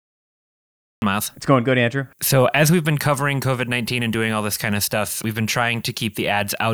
Miles Miles? It's going good, Andrew. So, as we've been covering COVID 19 and doing all this kind of stuff, we've been trying to keep the ads out